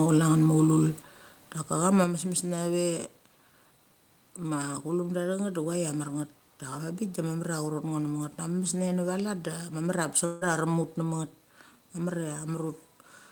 chule nget maululu. Daka chama mesmes nava ma chulumdek thannget de choi a mar nget. A veng bik mamar cha arot ngo nemit nget a mesme nave nava let de a bes mamarchia a rem ut nemit nget mamar chia a marut.